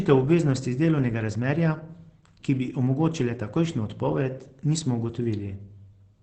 Kršitev obveznosti iz delovnega razmerja, ki bi omogočile takojšnjo odpoved, nismo ugotovili.